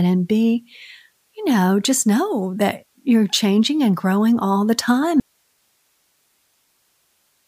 and be, you know, just know that you're changing and growing all the time